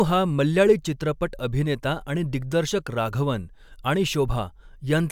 हा मल्याळी चित्रपट अभिनेता आणि दिग्दर्शक राघवन आणि शोभा यांचा